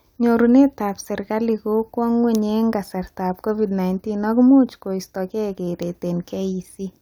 Nyorunetab serikali kokwo ngwony eng kasartaab Covid-19 ak much koistokee keret eng KEC